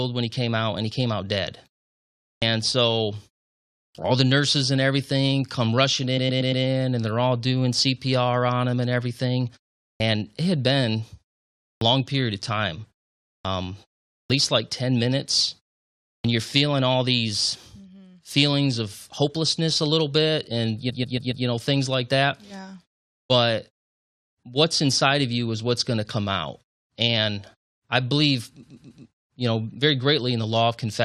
when he came out, and he came out dead. And so all the nurses and everything come rushing in, and they're all doing CPR on him and everything. And it had been long period of time, um, least like ten minutes, and you're feeling all these feelings of hopelessness a little bit and you know things like that yeah but what's inside of you is what's going to come out and i believe you know very greatly in the law of